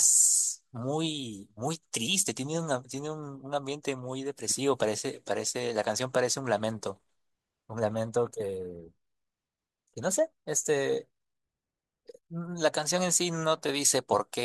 es muy, muy triste, tiene, una- tiene un, un ambiente muy depresivo, parece, parece, la canción parece un lamento, un lamento que, que no sé, este... Mm, La canción en sí no te dice por